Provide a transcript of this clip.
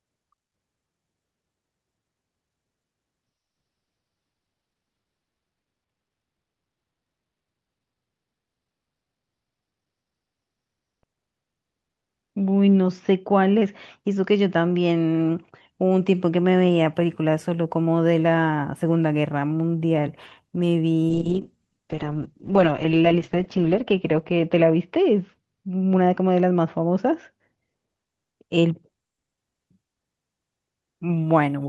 Uy, no sé cuál es. Y eso que yo también, hubo un tiempo que me veía películas solo como de la Segunda Guerra Mundial. Me vi, espera, bueno, el- la lista de Schindler, que creo que te la viste, es una de como de las más famosas. El, bueno,